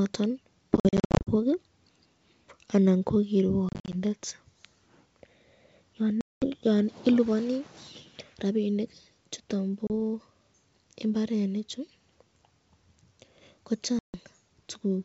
noton boyoob kook iih anan ko kirwogindet, yoon ilibonii rabinik chuton bo imbarenik chu, kochang tuguk